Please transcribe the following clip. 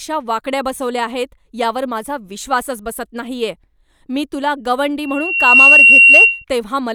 फरशा वाकड्या बसवल्या आहेत यावर माझा विश्वासच बसत नाहीये! मी तुला गवंडी म्हणून कामावर घेतले तेव्हा मला